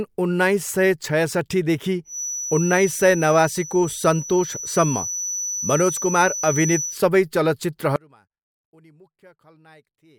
उन्नाइस सय छयसट्ठीदेखि उन्नाइस सय नवासीको सन्तोषसम्म मनोज कुमार अभिनीत सबै चलचित्रहरूमा